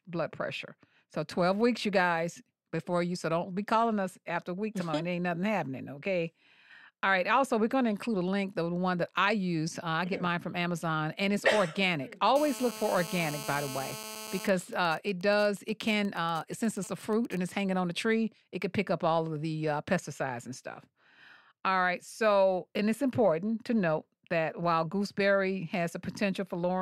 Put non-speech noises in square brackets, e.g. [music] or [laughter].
blood pressure. So 12 weeks, you guys, before you. So don't be calling us after a week [laughs] tomorrow. ain't nothing happening, okay? All right. Also, we're going to include a link, the one that I use. Uh, I get mm-hmm. mine from Amazon, and it's organic. Always look for organic, by the way because uh, it does it can uh, since it's a fruit and it's hanging on a tree it could pick up all of the uh, pesticides and stuff all right so and it's important to note that while gooseberry has the potential for